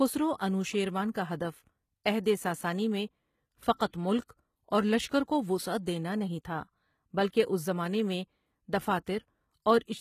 خسروانوشیروان کا ہدف عہدساسانی میں فقط ملک اور لشکر کو وسعت دینا نہیں تھا بلکہ اس کے زمانے میں دفاتر